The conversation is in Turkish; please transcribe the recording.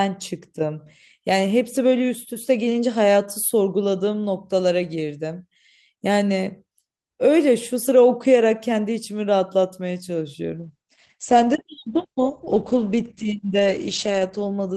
çıktım. Yani hepsi böyle üst üste gelince hayatı sorguladığım noktalara girdim. Yani Öyle şu sıra okuyarak kendi içimi rahatlatmaya çalışıyorum. Sende de oldu mu? Okul bittiğinde, iş hayatı olmadığında